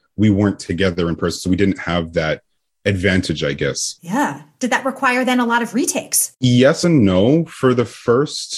we weren't together in person. So we didn't have that advantage, I guess. Yeah. Did that require then a lot of retakes? Yes and no. For the first